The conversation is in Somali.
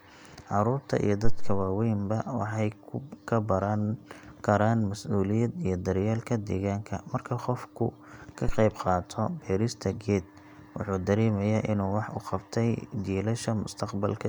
Carruurta iyo dadka waaweynba waxay ka baran karaan mas’uuliyad iyo daryeelka deegaanka. Marka qofku ka qayb qaato beerista geed, wuxuu dareemayaa inuu wax u qabtay jiilasha mustaqbalka